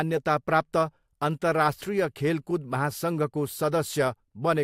मान्यता प्राप्त अन्तर्राष्ट्रिय खेलकुद महासङ्घको सदस्य